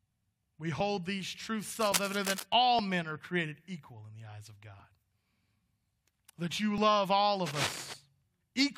We hold these truths self evident that all men are created equal in the eyes of God, that you love all of us